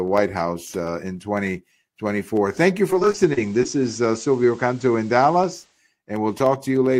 White House uh, in 2024. Thank you for listening. This is uh, Silvio Canto in Dallas, and we'll talk to you later.